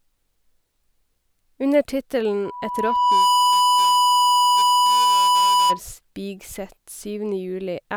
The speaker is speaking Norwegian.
Under tittelen "Et råttent eple" beskriver Reidar Spigseth 7. juli